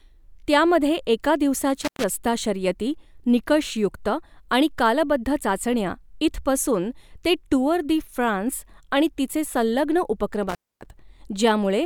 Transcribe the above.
त्यामध्ये एका दिवसाच्या रस्ता शर्यती, निकषयुक्त, आणि कालबद्ध चाचण्या इथपासून ते टूअर दी फ्रान्स आणि तिचे संलग्न उपक्रम ज्यामुळे